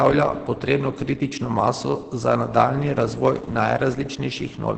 potrebno kritično maso za nadaljnji razvoj najrazličnejših